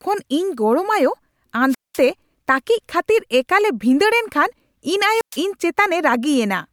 ᱡᱚᱠᱷᱚᱱ ᱤᱧ ᱜᱚᱲᱚᱢ ᱟᱭᱳ ᱟᱸᱫᱷᱟ ᱛᱮ ᱛᱟᱹᱠᱤᱡ ᱠᱷᱟᱹᱛᱤᱨ ᱮᱠᱟᱞᱼᱮ ᱵᱷᱤᱸᱫᱟᱹᱲ ᱮᱱ ᱠᱷᱟᱱ ᱤᱧ ᱤᱧ ᱮᱪᱛᱟᱱᱮ ᱨᱟᱹᱜᱤᱭᱮᱱᱟ ᱾